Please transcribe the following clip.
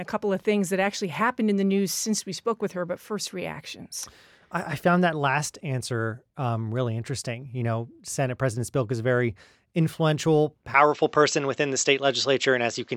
a couple of things that actually happened in the news since we spoke with her, but first reactions. I, I found that last answer um, really interesting. You know, Senate President Spilka is very influential, powerful person within the state legislature, and as you can